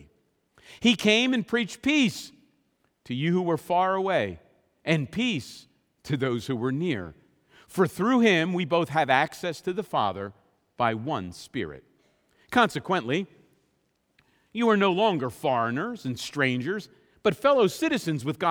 He came and preached peace to you who were far away, and peace to those who were near. For through him we both have access to the Father by one Spirit. Consequently, you are no longer foreigners and strangers, but fellow citizens with